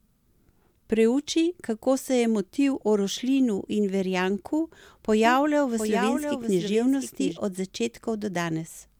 Preuči, kako se je motiv o Rošlinu in Verjanku pojavljal v slovenski književnosti od začetkov do danes.